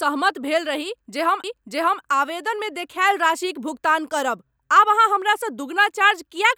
सहमत भेल रही जे हम आवेदनमे देखायल राशिक भुगतान करब। आब अहाँ हमरासँ दुगुना चार्ज किएक